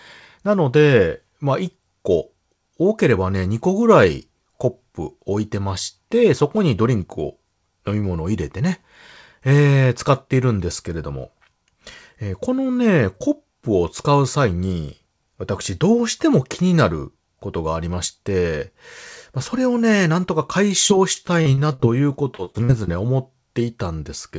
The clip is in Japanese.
なので、まあ、1個、多ければね、2個ぐらいコップ置いてまして、そこにドリンクを飲み物を入れてね、えー、使っているんですけれども、えー、このね、コップを使う際に、私どうしても気になることがありまして、それをね、なんとか解消したいなということを常々思っていたんですけ